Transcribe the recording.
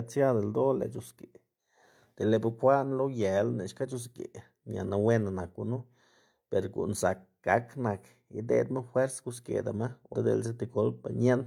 siada ldoꞌ lëꞌ c̲h̲usgeꞌ dele bekwaꞌn lo uyelana xka c̲h̲usgeꞌ, ñana wenda nak gunu, ber guꞌn zak gak nak ideꞌdma fwers gusgeꞌdama ota diꞌltsa tigolpa ñeꞌndnma